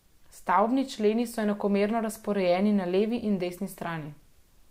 Stavbni členi so enakomerno razporejeni na levi in desni strani.